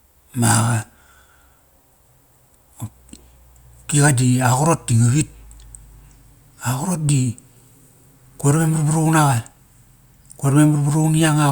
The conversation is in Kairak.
ma aqa. Qopki qa di a qarot di nga vit. A qarot di, koir memar vraung ni yanga a